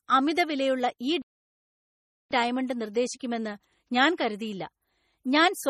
അമിതവിലയുള്ള ഈ ഡയമണ്ട് നിർദ്ദേശിക്കുമെന്ന് ഞാന്‍ കരുതിയില്ല! ഞാൻ